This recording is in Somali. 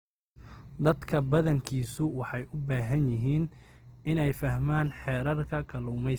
Dadka badankiisu waxay u baahan yihiin inay fahmaan xeerarka kalluumaysiga.